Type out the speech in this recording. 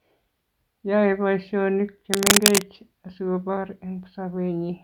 yae boisionik chemengech asigoboor eng sobenyi